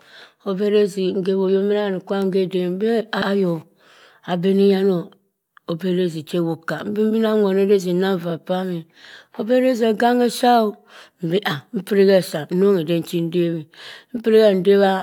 obeh ereze oyomina yok kwam eden beh ayok abiniyin oh obeh ereze che ewok kah mbe muni anwa woneh ereze nam va pam me- ch abe ereze egang effia mbe ah mpiri heh effia nunghe eden cho ndep eh mpiri hin ndewa